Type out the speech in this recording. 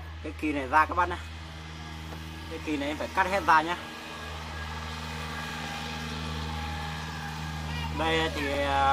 cái kỳ này ra các bạn ạ cái kỳ này em phải cắt hết ra nhé đây thì à,